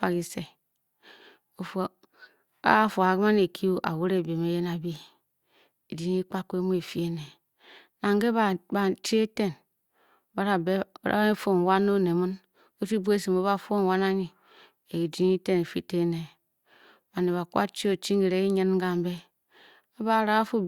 kese a du a mani que a wouy hem yen abue eji enuye pkakpo amu epke ene na egele ba chi ete baraing fun wan are o'nel emmane o'chi buasen ola fun wan are ye ayi tar afifin war yen ba'nel ba awea chu ne waga yen gam be nwa rar baful